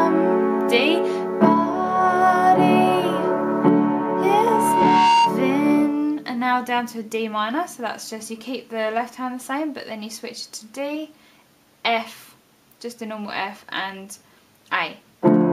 someday body is loving. And now down to a D minor, so that's just you keep the left hand the same, but then you switch to D, F, just a normal F, and A.